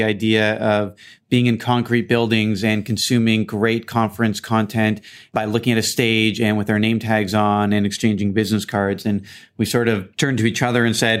idea of being in concrete buildings and consuming great conference content by looking at a stage and with our name tags on and exchanging business cards. And we sort of turned to each other and said,